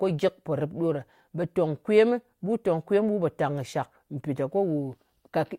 ko gyik pò rɨp ɗo ɗa. Ɓè tòng kwemɨ, wu tong kwem, ɓu pò tàng kɨ shàk mpìteko wù kàt kɨ